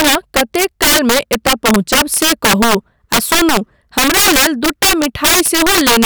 अहाँ कतेक कालमे एतय पहुँचब से कहू आ सुनू, हमरा लेल दूटा मिठाइ सेहो लेने